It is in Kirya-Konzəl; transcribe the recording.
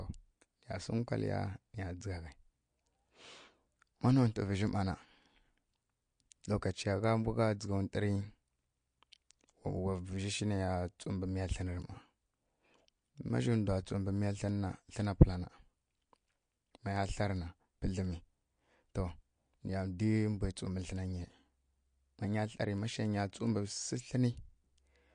niya sǝ nkwalǝya niya dzǝgha ghai ma nontǝ vǝzji ma na lokaciya gha bu gha dzǝgha ntwǝri wa vǝzji shi neya tsu mbi tlenǝ yarǝ ma ma zje ndwa tsu mbǝ miya tlǝnǝ na tlǝna pǝla na maya tlarǝ na pǝdlǝmi to niya di mbwǝ tsu di tlǝna nyi ma nya tlari ma zje nya tsu mbǝ mǝlǝ tlǝni